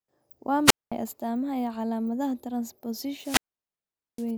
Waa astaamaha iyo calaamadaha Transposition weyn?